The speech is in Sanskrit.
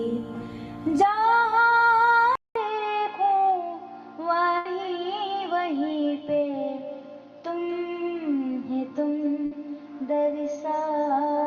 जहाँ देखो वहीं वहीं पे तुम ही तुम दर्शाओगी